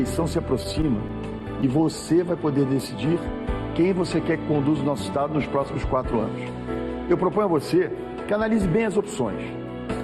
eleição se aproxima e você vai poder decidir quem você quer que conduza o nosso Estado nos próximos quatro anos. Eu proponho a você que analise bem as opções